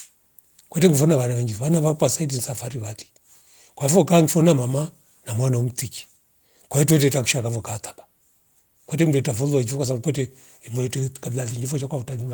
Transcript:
kwete kuvana rawere njifana vampa saidi nisafari vati kwa vo kamfuna mwama na mwana utiki kwautwe reta kushakavo kataba kwete mleta folowaijuka kwasabu kwete nimwete tukabila vingi vo shoka utagi